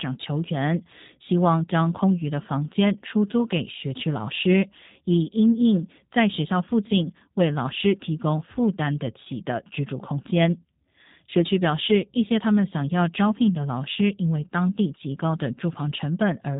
长求援，希望将空余的房间出租给学区老师，以因应在学校附近为老师提供负担得起的居住空间。学区表示，一些他们想要招聘的老师因为当地极高的住房成本而